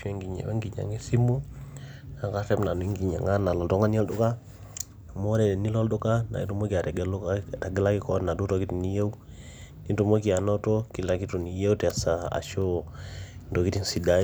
wenkinyiang'a esimu naa karrep nanu enkinyiang'a nalo oltung'ani olduka amu ore tenilo olduka naa itumoki ategelu, ategelaki koon inaduo tokitin niyieu nitumoki anoto kila kitu niyieu tesaa ashu intokitin sidain